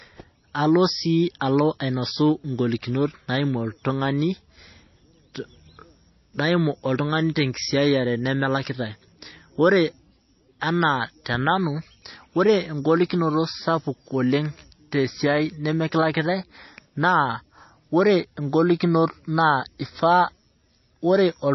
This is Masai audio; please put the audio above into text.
Alo sii alo ainosi igolikinot naimu oltung'ani naimu oltung'ani tee nkisaiyiare nemelakitae. Ore enaa tenanu, ore ogolikinoto sapuk oleng' nemikilakitae naa ore igolikinot naa ifaa ore